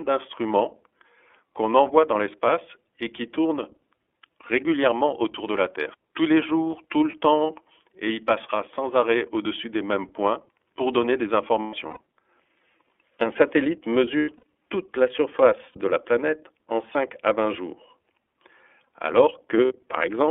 d'instruments qu'on envoie dans l'espace et qui tourne régulièrement autour de la Terre. Tous les jours, tout le temps, et il passera sans arrêt au-dessus des mêmes points pour donner des informations. Un satellite mesure toute la surface de la planète en 5 à 20 jours. Alors que, par exemple,